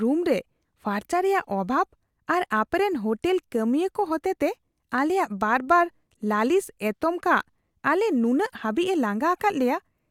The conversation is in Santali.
ᱨᱩᱢᱨᱮ ᱯᱷᱟᱨᱪᱟ ᱨᱮᱭᱟᱜ ᱚᱵᱷᱟᱵ ᱟᱨ ᱟᱯᱮᱨᱮᱱ ᱦᱳᱴᱮᱞ ᱠᱟᱹᱢᱤᱭᱟᱹ ᱠᱚ ᱦᱚᱛᱮᱛᱮ ᱟᱞᱮᱭᱟᱜ ᱵᱟᱨᱵᱟᱨ ᱞᱟᱹᱞᱤᱥ ᱮᱛᱚᱢ ᱠᱟᱜ ᱟᱞᱮ ᱱᱩᱱᱟᱹᱜ ᱦᱟᱹᱵᱤᱡᱼᱮ ᱞᱟᱸᱜᱟ ᱟᱠᱟᱫ ᱞᱮᱭᱟ